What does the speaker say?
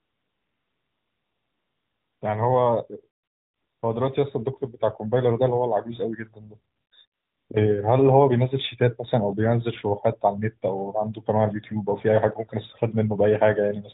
يعني هو هو دلوقتي اصلا الدكتور بتاع الكومبايلر ده اللي هو العجوز قوي جدا ده إيه، هل هو بينزل شيتات مثلا او بينزل شروحات على النت او عنده قناة على اليوتيوب او في اي حاجه ممكن استفاد منه باي حاجه يعني مثلا